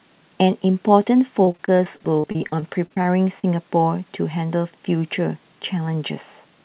an important focus will be on preparing Singapore to handle future challenges